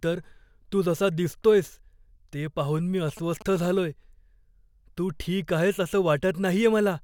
तू जसा दिसतोयस ते पाहून मी अस्वस्थ झालोय. तू ठीक आहेस असं वाटत नाहीये मला.